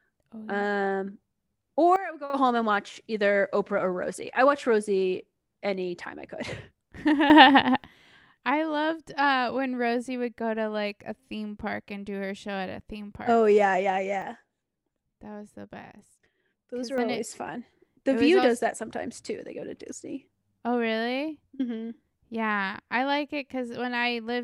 Oh, yeah. Um, or I would go home and watch either Oprah or Rosie. I watch Rosie anytime I could. I loved uh, when Rosie would go to like a theme park and do her show at a theme park. Oh yeah, yeah, yeah. That was the best. Those were always it, fun. The View also- does that sometimes too. They go to Disney. Oh really? Mm-hmm. Yeah, I like it because when I lived